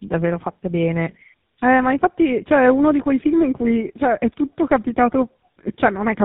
davvero fatte bene. Eh, ma infatti, cioè, è uno di quei film in cui cioè, è tutto capitato cioè non è